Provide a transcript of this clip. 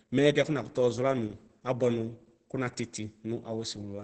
Mɛ ɛdiɛ kʋ nakʋtʋ ɔzɔ lanʋ abʋɛ nʋ kʋna titi nʋ awʋɛsɛ wle wani.